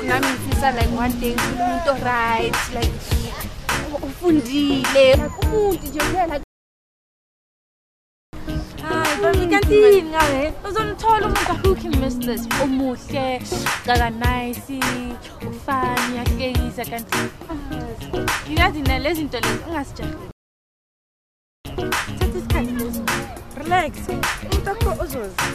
Nami ngifisa like one day munto right like ufundile umuntu nje kuphela hayi kanti ngabe uzolithola umuntu who can miss this omuhle kaka nice ufani yahlekisa kanti yazi nale zinto lezi ungasijabuleli thatha isikhathi lezo relax umuntu akho